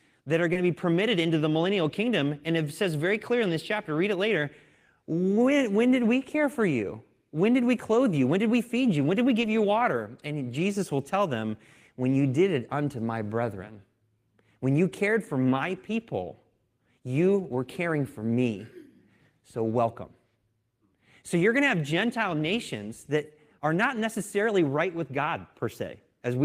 that are going to be permitted into the millennial kingdom. And it says very clear in this chapter, read it later. When, when did we care for you? When did we clothe you? When did we feed you? When did we give you water? And Jesus will tell them, When you did it unto my brethren, when you cared for my people, you were caring for me. So welcome. So you're going to have Gentile nations that are not necessarily right with God, per se, as we